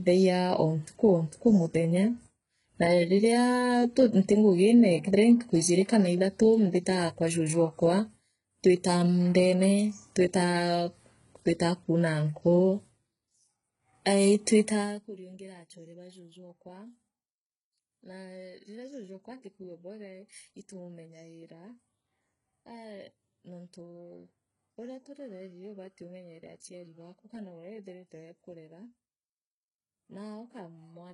tuthithagia oo ntuku oo ntuku mathenya na ririra tunti ngugine kenthira ii ntuku ijiri kana ithatu mbitaa kwa juju okwa itwitaa muundene itwitaa itwitaa kuuna nkuu eeii itwitaa kuriungira achone baba juuju okwa naa riria juju okwa utikwigua bwega ii itumumenyaira aa nontu uria turereri ubati umenyere achiari baaku kena uria eethiritwe eekunona naa ukaamwathikiraa